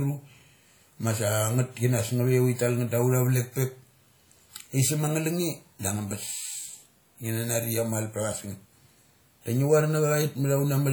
Masa ngeth kinas uve tal ngeth da utha valek pek isum angnga lung nge dang ambes ngi na nari ia mal pthacha sung ngeth. Da ngi var na cha ia cha it ma tha una matha